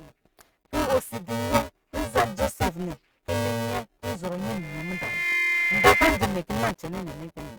nɛ kin osidiyɛ nza jɔsɛ nɛ niyɛ izɔrɔɔyi minyɛ mida nɛ gá ka jɛ mɛ kin na cɛ nɛ kina,